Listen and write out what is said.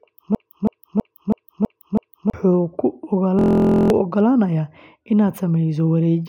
wuxuu kuu ogolaanayaa inaad samayso wareejin